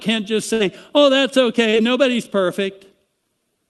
can't just say, oh, that's okay, nobody's perfect.